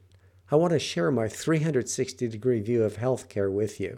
I want to share my 360 degree view of healthcare with you.